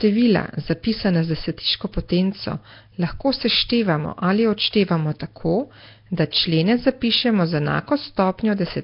števila, zapisana z desetiško potenco, lahko seštevamo ali odštevamo tako, da člene zapišemo z enako stopnjo